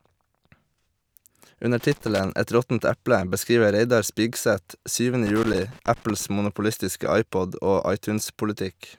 Under tittelen "Et råttent eple" beskriver Reidar Spigseth 7. juli Apples monopolistiske iPod- og iTunes-politikk.